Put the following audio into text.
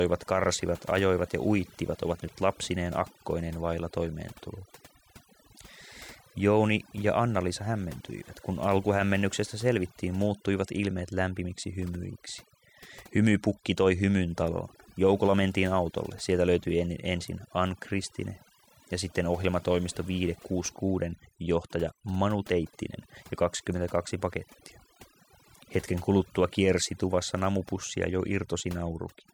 karsivat, ajoivat ja uittivat, ovat nyt lapsineen akkoineen vailla toimeentuloa. Jouni ja anna hämmentyivät. Kun alkuhämmennyksestä selvittiin, muuttuivat ilmeet lämpimiksi hymyiksi. Hymy pukki toi hymyn taloon. Joukolla mentiin autolle. Sieltä löytyi ensin Ann Kristine ja sitten ohjelmatoimisto 566 johtaja Manu Teittinen ja 22 pakettia. Hetken kuluttua kiersi tuvassa namupussia jo irtosi naurukin.